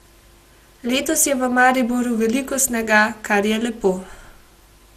Letos je v Mariboru veliko snega, kar je lepo.